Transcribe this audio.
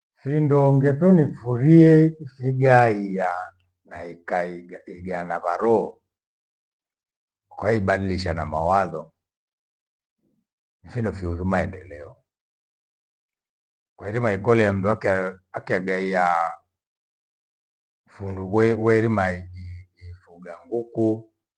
Thindo ngetho nifurie thigaia na ikaiga iga na varoo. Kwaibadilishana mawatho findo fiuthu maendeleo. Kwairima ikolea mndu akhe- akhe agaia fundu gwe- gweirima i- i- fuga nguku